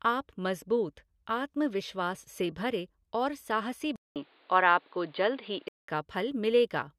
आप मज़बूत, आत्मविश्वास से भरे और साहसी बनें और आपको जल्द ही इसका फ़ल मिलेगा।